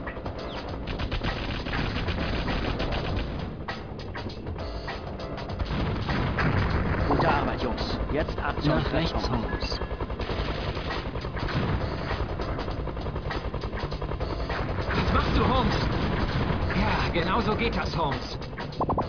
Jetzt ab zur Nach rechts, Holmes. Was machst du, Holmes? Ja, genau so geht das, Holmes.